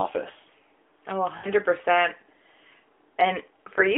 office. Oh, hundred percent. And for you,